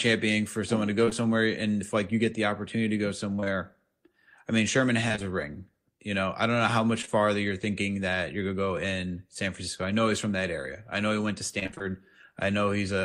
championing for someone to go somewhere, and if like you get the opportunity to go somewhere, I mean, Sherman has a ring. You know, I don't know how much farther you're thinking that you're gonna go in San Francisco. I know he's from that area. I know he went to Stanford. I know he's a,